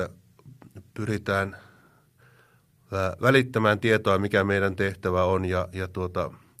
pyritään välittämään tietoa, mikä meidän tehtävä on ja, ja tuota,